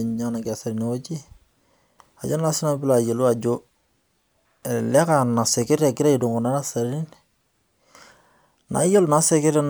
nyoo nagira aaza tene wueji ajo naa siinanu piilo aiteru naa seketek egira aidongu kuna tasatin, naa yiolo naa seketek